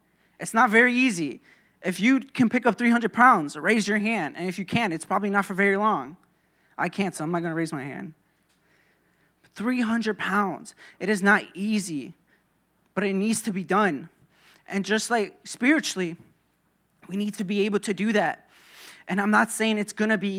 It's not very easy. If you can pick up 300 pounds, raise your hand. And if you can, it's probably not for very long. I can't, so I'm not going to raise my hand. 300 pounds. It is not easy, but it needs to be done. And just like spiritually, we need to be able to do that. And I'm not saying it's going to be